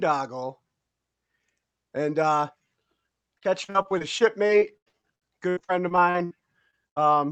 boondoggle. And uh, catching up with a shipmate, good friend of mine um,